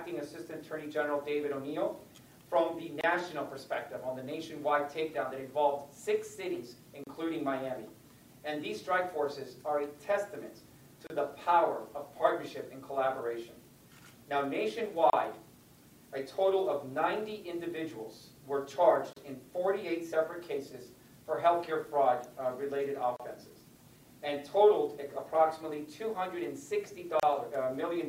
Acting Assistant Attorney General David O'Neil from the national perspective on the nationwide takedown that involved six cities, including Miami. And these strike forces are a testament to the power of partnership and collaboration. Now, nationwide, a total of 90 individuals were charged in 48 separate cases for healthcare fraud uh, related offenses and totaled approximately $260 uh, million